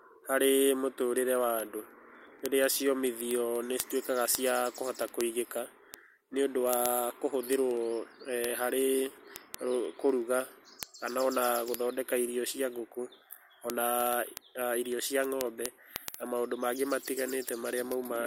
harĩ mũtũrĩre wa andũ. Rĩrĩa ciomithio nĩcituĩkaga cia kũhota kũigĩka nĩũndũ wa kũhũthĩrwo harĩ kũruga, kana ona gũthondeka irio cia ngũkũ, ona irio cia ng'ombe ona kana maũndũ mangĩ matiganĩte maria maumaga